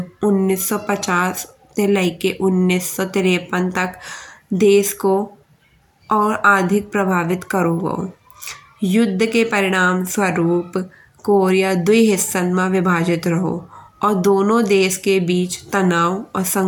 उन्नीस सौ पचास ते लाइके उन्नीस सौ तिरेपन तक देश को और अधिक प्रभावित करो गाओ। युद्ध के परिणाम स्वरूप कोरिया दुई हिस्सन मा विभाजित रहो। और दोनो देश के बिच तनाव और